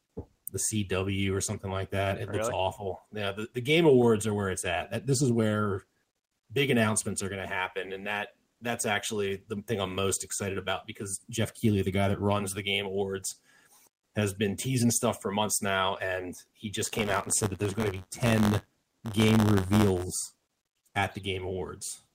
the CW or something like that. It really? looks awful. Yeah, the, the game awards are where it's at. That, this is where big announcements are going to happen, and that that's actually the thing I'm most excited about because Geoff Keighley, the guy that runs the Game Awards, has been teasing stuff for months now, and he just came out and said that there's going to be ten game reveals at the Game Awards.